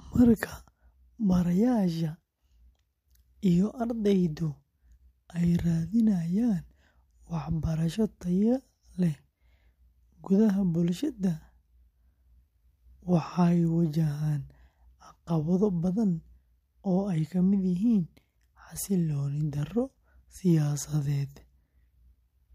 Marka barayaasha iyo ardaydu ay raadinayaan waxbarasho tayo leh gudaha bulshada, waxay wajahaan caqabado badan oo ay ka mid yihiin xasilooni darro siyaasadeed,